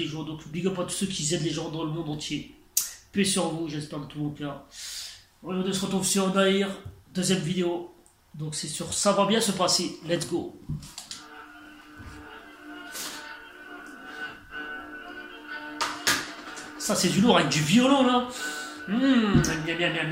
les jours. Donc big pas à tous ceux qui aident les gens dans le monde entier. Paix sur vous, j'espère de tout mon cœur. on se retrouve sur Nair, deuxième vidéo. Donc c'est sur ça va bien se passer. Let's go. Ça c'est du lourd avec du violon là. Mmh.